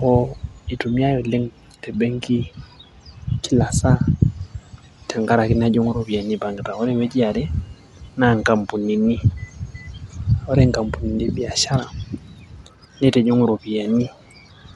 itumiae oleng te benki kila saa, tenkaraki nejing'u iropiyiani ipang'ita ore ewueji era, ore nkampunini e biashara, nitijing'u iropiyiani